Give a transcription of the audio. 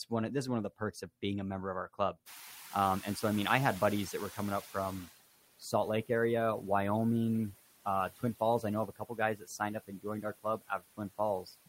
one. Of, this is one of the perks of being a member of our club. Um, and so, I mean, I had buddies that were coming up from Salt Lake area, Wyoming, uh, Twin Falls. I know of a couple guys that signed up and joined our club out of Twin Falls